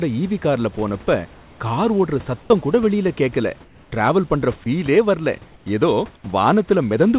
EV கார்ல போனப்ப car ஓடுற சத்தம் கூட வெளில கேக்கல, டிராவல் பண்ற பீலே வரல, ஏதோ வானத்துல மிதந்து